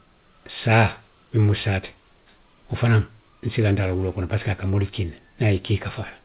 Saa, miŋ mu saa ti, wo fanaŋ nsilanta a la wuloo kono le parisiko a moolu kiŋ ne niŋ a ye i kiŋ i ka faa le.